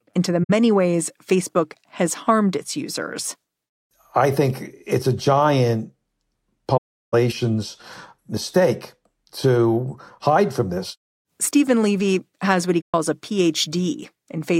into the many ways Facebook has harmed its users. I think it's a giant public relations mistake to hide from this. Steven Levy has what he calls a PhD in